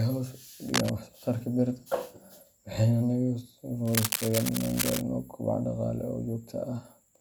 hoos u dhigaan wax-soo-saarka beerta, waxayna naga hor istaagaan inaan gaarnno koboc dhaqaale oo joogto ah.